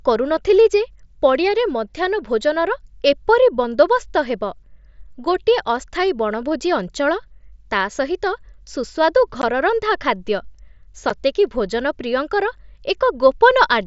କରୁନଥିଲି ଯେ ପଡ଼ିଆରେ ମଧ୍ୟାହ୍ନ ଭୋଜନର ଏପରି ବନ୍ଦୋବସ୍ତ ହେବ, ଗୋଟିଏ ଅସ୍ଥାୟୀ ବଣଭୋଜି ଅଞ୍ଚଳ, ତା' ସହିତ ସୁସ୍ଵାଦୁ ଘରରନ୍ଧା ଖାଦ୍ୟ! ସତେକି ଭୋଜନପ୍ରିୟଙ୍କର ଏକ ଗୋପନ